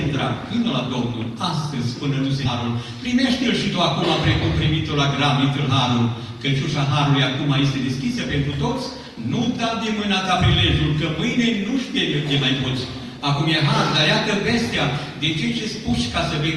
drag, până la Domnul, astăzi, până nu se harul, primește-l și tu acum, precum primitul o la gramnitul harul, căci ușa harului acum este deschisă pentru toți, nu da de mâna ta prilejul, că mâine nu știe de mai poți. Acum e han, dar iată bestia. de cei ce spuși ca să